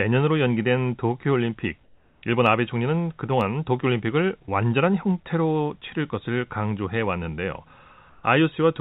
내년으로 연기된 도쿄올림픽. 일본 아베 총리는 그동안 도쿄올림픽을 완전한 형태로 치를 것을 강조해 왔는데요. IOC와